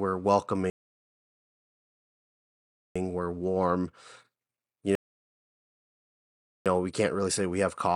we're welcoming, we're warm. You know, we can't really say we have